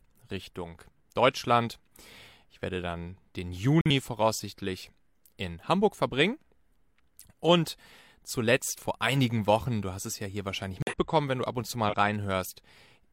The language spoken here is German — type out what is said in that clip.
Richtung Deutschland. Ich werde dann den Juni voraussichtlich in Hamburg verbringen. Und zuletzt vor einigen Wochen, du hast es ja hier wahrscheinlich mitbekommen, wenn du ab und zu mal reinhörst,